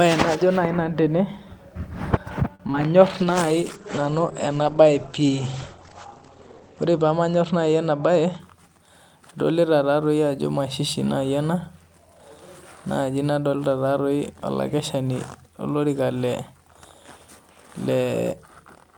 mbae naaji nanu naa manyor ena mbae pii ore pee manyor ena mbae adolita Ajo mashishi ena nadolita olakeshena lolorika